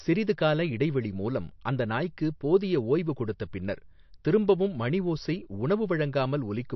சிறிதுகால இடைவெளி மூலம் அந்த நாய்க்கு போதிய ஓய்வு கொடுத்த பின்னர் திரும்பவும் மணிஓசை உணவு வழங்காமல்